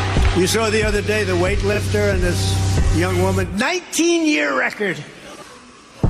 You saw the other day the weightlifter and this young woman, 19 year record.